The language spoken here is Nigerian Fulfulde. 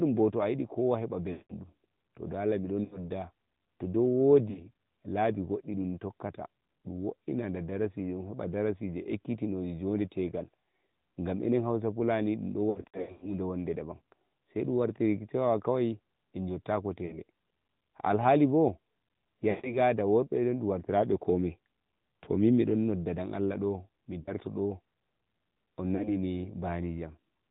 bo to a yidi kowa heba mbeldum dum to dan Allah mi don nodda ro dou wodi layiji goddi di dum tokkata dum wo'ina nda darasije dum heba darasije ikkitinoje njonde tegal ngam enen hausa fulani dum don wartira en hunde wonde daban sei dum wartiri ki cewa kawai en njotta ko tele al- hali bo yariga da worbe ben dum wartirayi be komai to min mi don nodda dan Allah do mi ndarto do on ni bayaniji am